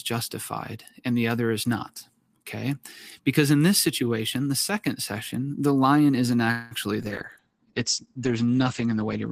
justified and the other is not. Okay? Because in this situation, the second session, the lion isn't actually there. It's there's nothing in the waiting